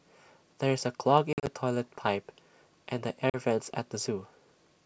there is A clog in the Toilet Pipe and the air Vents at the Zoo